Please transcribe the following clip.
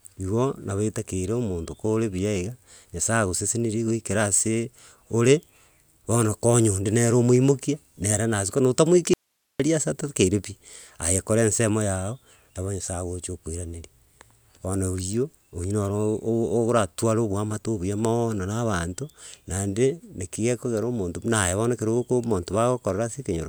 igo nabo etakeire omonto kore buya iga nyasaye agosesenirie goikera ase ore, bono konya onde nere omoimokie nere nasuka notamoiki aria ase atakerie pi, aye kora ensemo yago, nabo nyasaye ogocha okoiraneria. Bono oywo, oywo noro o- oooratwara oboamate obuya mooono na abanto, naende naki gekogera omonto buna aye bono ekero oko omonto bagokorora ase ekenyoro,